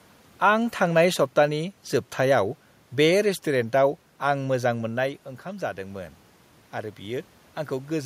आं थांनाय सप्तानि जोबथायाव बे रेस्टुरेन्टाव आं मोजां मोननाय ओंखाम जादोंमोन, आरो बियो आंखौ